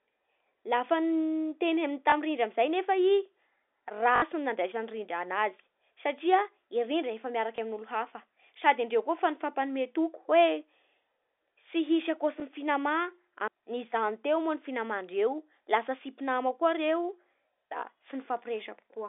Lafa noteneniny tamin'ny Rindra amizay nefa i ratsy ny nandraisan'i Rindra anazy, satria i Rindra efa miaraky amin'ny olo hafa. Sady endreo koa fa nifampanome toky hoe tsy misy akoatsy ny finamà. Nijanoteo moa finamà ndreo. Lasa tsy mpinama koa reo da tsy nifampiresaky koa.